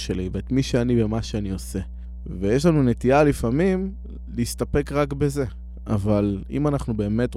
שלי ואת מי שאני ומה שאני עושה. ויש לנו נטייה לפעמים להסתפק רק בזה. אבל אם אנחנו באמת